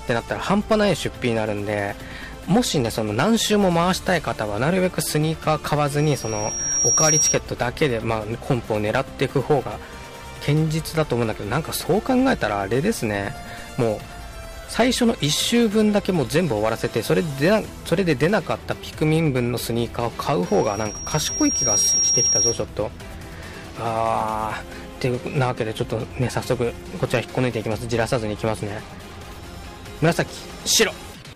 てなったら半端ない出費になるんでもしねその何周も回したい方はなるべくスニーカー買わずにそのおかわりチケットだけで、まあ、コンプを狙っていく方が堅実だと思うんだけどなんかそう考えたらあれですねもう最初の1周分だけもう全部終わらせてそれでなそれで出なかったピクミン分のスニーカーを買う方がなんか賢い気がしてきたぞちょっとあーってなわけでちょっとね早速こちら引っこ抜いていきますじらさずにいきますね紫白